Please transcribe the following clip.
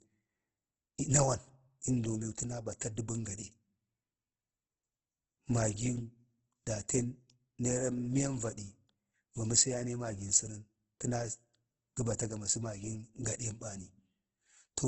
nawan? indomin təna batə dəban gade, magin daten neran miyan vadi va məsiyane magin sərən, tana gə bata ga masə magin gadəm bani, to